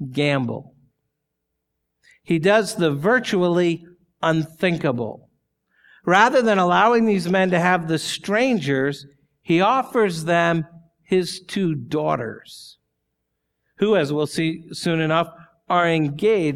gamble. He does the virtually unthinkable. Rather than allowing these men to have the strangers, he offers them his two daughters who, as we'll see soon enough, are engaged